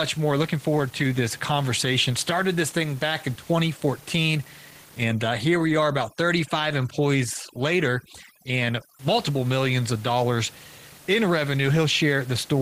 much more. Looking forward to this conversation. Started this thing back in 2014 and uh, here we are, about 35 employees later, and multiple millions of dollars in revenue. He'll share the story